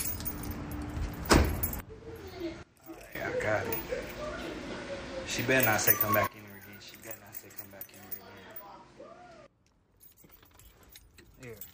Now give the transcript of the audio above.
All right, I got it. She better not say come back in here again. She better not say come back in here again. Here.